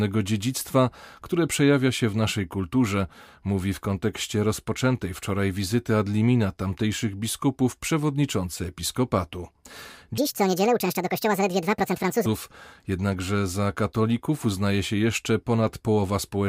dziedzictwa, które przejawia się w naszej kulturze, mówi w kontekście rozpoczętej wczoraj wizyty Adlimina tamtejszych biskupów przewodniczący episkopatu. Dziś co niedzielę uczęszcza do kościoła zaledwie 2% Francuzów, jednakże za katolików uznaje się jeszcze ponad połowa